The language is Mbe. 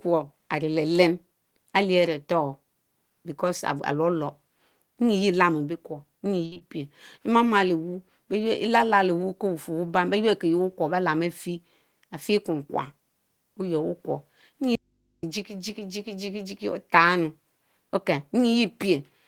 bekwor are le lean are leah aré tor because lolob enyi yea camo bikworr enyi yehh pieh ɛmama liweh ecacal lewah before bufurr wuban beynel ki bekwor be cam afie, afie ɛkwukwam beyuel bikworr., Enyi jiky jiky jiky otarr enu okel enyi yea pie;